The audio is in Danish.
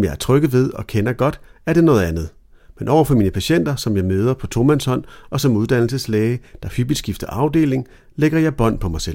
jeg er trygge ved og kender godt, er det noget andet. Men over for mine patienter, som jeg møder på tomandshånd og som uddannelseslæge, der hyppigt skifter afdeling, lægger jeg bånd på mig selv.